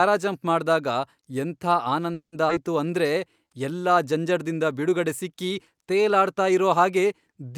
parajump ಮಾಡ್ದಾಗ ಎಂಥ ಆನಂದ ಆಯ್ತು ಅಂದ್ರೆ ಎಲ್ಲ ಜಂಜಡ್ದಿಂದ ಬಿಡುಗಡೆ ಸಿಕ್ಕಿ ತೇಲಾಡ್ತಾ ಇರೋ ಹಾಗೆ...